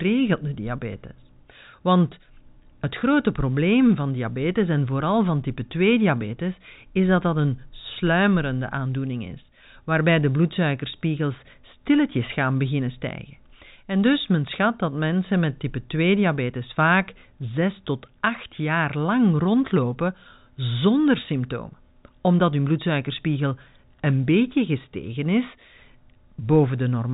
ontregelde diabetes. Want het grote probleem van diabetes en vooral van type 2 diabetes is dat dat een sluimerende aandoening is, waarbij de bloedsuikerspiegels stilletjes gaan beginnen stijgen. En dus men schat dat mensen met type 2 diabetes vaak 6 tot 8 jaar lang rondlopen zonder symptomen. Omdat hun bloedsuikerspiegel een beetje gestegen is, boven de